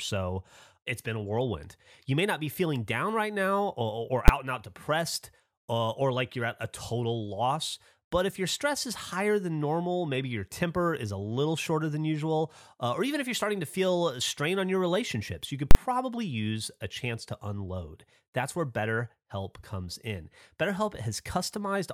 so. It's been a whirlwind. You may not be feeling down right now or, or out and out depressed uh, or like you're at a total loss. But if your stress is higher than normal, maybe your temper is a little shorter than usual, uh, or even if you're starting to feel strain on your relationships, you could probably use a chance to unload. That's where Better help comes in. BetterHelp has customized